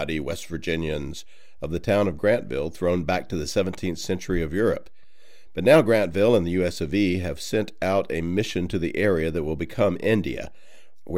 dowdy West Virginians of the town of Grantville thrown back to the 17th century of Europe. But now Grantville and the US of E have sent out a mission to the area that will become India where